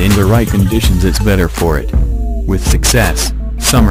in the right conditions it's better for it. With success,